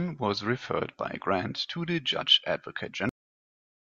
was referred by Grant to the Judge Advocate General